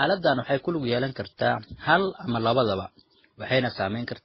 Xaaladdan waxay ku lug yeelan kartaa hal ama labadaba waxayna saameyn